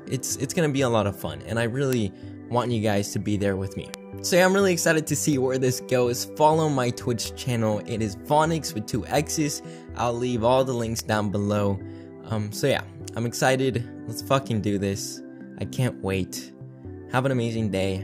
it's it's going to be a lot of fun and I really want you guys to be there with me. So yeah, I'm really excited to see where this goes. Follow my Twitch channel. It is Vonix with two X's. I'll leave all the links down below. Um, so yeah, I'm excited. Let's fucking do this. I can't wait. Have an amazing day